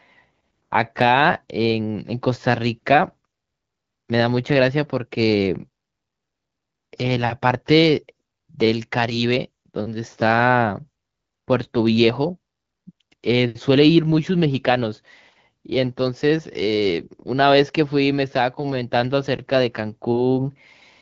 Acá en, en Costa Rica me da mucha gracia porque eh, la parte del Caribe, donde está Puerto Viejo, eh, suele ir muchos mexicanos. Y entonces, eh, una vez que fui, me estaba comentando acerca de Cancún